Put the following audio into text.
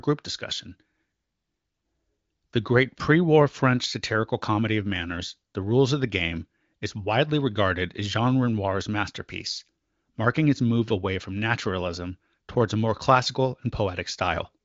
group discussion. The great pre war French satirical comedy of manners, The Rules of the Game, is widely regarded as Jean Renoir's masterpiece, marking its move away from naturalism towards a more classical and poetic style.